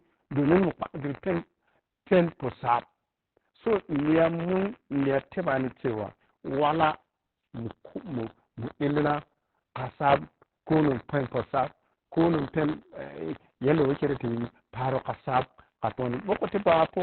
domin mun kpaddo pidi peni poh sab so, ni diya muan ni ƌiya tebani cewa wala mu-khu-mun illina kha sab konong pɛni poh sab, konang peni yadda wei kerre tayi paro kha sab kha pohni ɓou khu tebpou kha ma kha